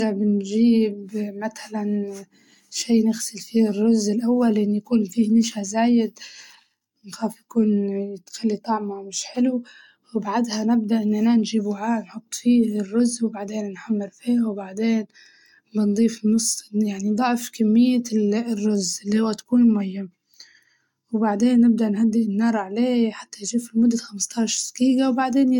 بنجيب متلاً شي نغسل فيه الرز الأول لأن يكون فيه نشا زايد نخاف يكون يخلي طعمه مش حلو، وبعدها نبدأ إننا نجيب وعاء نحط فيه الرز وبعدين نحمر فيه وبعدين بنضيف نص يعني ضغق كمية ال- الرز اللي هو تكون مية، وبعدين نبدأ نهدي النار عليه حتى يجف لمدة خمسة هشر دقيقة وبعدين